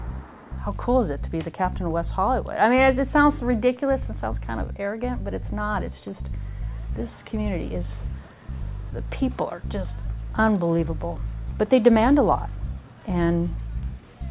How cool is it to be the captain of West Hollywood? I mean, it, it sounds ridiculous, it sounds kind of arrogant, but it's not. It's just, this community is, the people are just unbelievable. But they demand a lot, and